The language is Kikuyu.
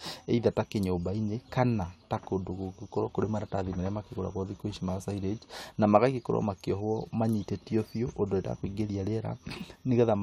either ta kĩnyũmba-inĩ kana ta kũndũ kũngĩkorwo kũrĩ maratathi marĩa makĩgũragwo thikũ ici ma silage na magagĩkorwo makĩohwo manyitĩtio biũ ũndũ rĩtakũingĩria rĩera, nĩ getha